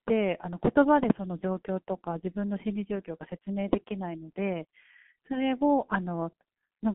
て、あの、言葉でその状況とか自分の心理状況が説明できないので、それを、あの、なん